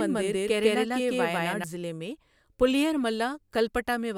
مندر کیرلا کے ویاناڈ ضلع میں پُلیئرملا، کلپٹا میں